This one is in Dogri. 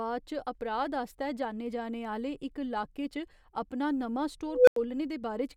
च अपराध आस्तै जान्ने जाने आह्‌ले इक लाके च अपना नमां स्टोर खोह्लने दे बारे